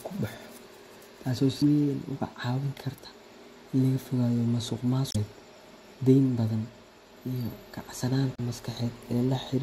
ka baxo, taasoo si weyn uga caawin karta in laga fogaado musuqmaasuq nololeed, deyn badan, iyo kacsanaanta maskaxeed ee la